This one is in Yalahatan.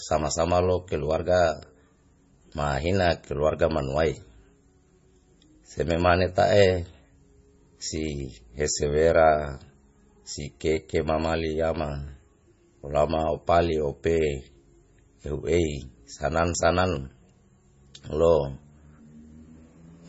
sama sama lo keluarga mahina keluarga manuwai. seme mane ta'e si hese wera si keke mama nliyama olama opali ope ehu ei sanan sanan